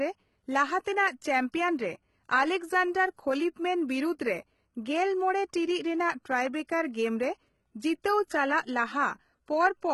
ᱨᱮ, ᱞᱟᱦᱟᱛᱮᱱᱟᱜ ᱪᱟᱢᱯᱤᱭᱟᱱ ᱨᱮ ᱟᱞᱮᱠᱡᱟᱱᱰᱟᱨ ᱠᱷᱚᱞᱤᱯᱷᱢᱮᱱ ᱵᱤᱨᱩᱫᱷ ᱨᱮ ᱑᱕ ᱴᱤᱲᱤᱡ ᱨᱮᱱᱟᱜ ᱴᱨᱟᱭᱵᱮᱠᱟᱨ ᱜᱮᱢ ᱨᱮ ᱡᱤᱛᱟᱹᱣ ᱪᱟᱞᱟᱜ ᱞᱟᱦᱟ ᱯᱚᱨ